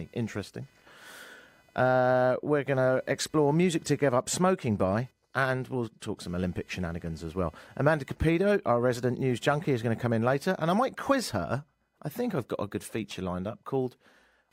Interesting. Uh, we're going to explore music to give up smoking by, and we'll talk some Olympic shenanigans as well. Amanda Capido, our resident news junkie, is going to come in later, and I might quiz her. I think I've got a good feature lined up called